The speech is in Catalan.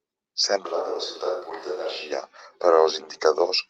Sembla que la ciutat bull d'energia; però els indicadors